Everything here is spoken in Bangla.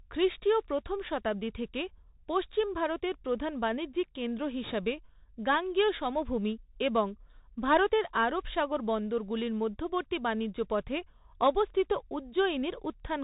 খ্রিষ্টীয় প্রথম শতাব্দী থেকে পশ্চিম ভারতের প্রধান বাণিজ্যিক কেন্দ্র হিসাবে গাঙ্গেয় সমভূমি এবং ভারতের আরব সাগর বন্দরগুলির মধ্যবর্তী বাণিজ্য পথে অবস্থিত উজ্জয়িনীর উত্থান